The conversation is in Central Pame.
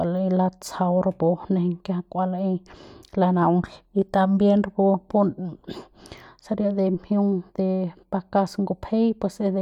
laei latsjau rapu nejei kiajai k'ua laei lanaung y también rapu pun saria de mjiung de pakas ngupjei pues de